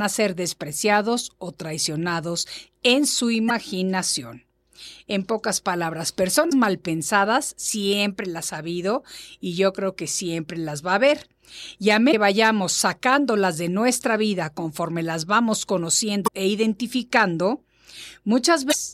a ser despreciados o traicionados en su imaginación. En pocas palabras, personas mal pensadas siempre las ha habido y yo creo que siempre las va a haber. Y a menos que vayamos sacándolas de nuestra vida conforme las vamos conociendo e identificando, muchas veces